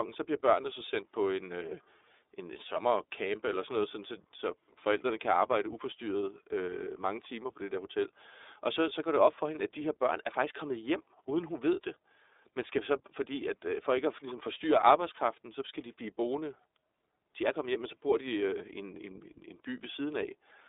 så bliver børnene så sendt på en... Øh, en, en sommercamp eller sådan noget, sådan, så, så forældrene kan arbejde uforstyrret øh, mange timer på det der hotel. Og så, så går det op for hende, at de her børn er faktisk kommet hjem, uden hun ved det. Men skal så, fordi at, øh, for ikke at ligesom forstyrre arbejdskraften, så skal de blive boende. De er kommet hjem, men så bor de øh, i en, en, en by ved siden af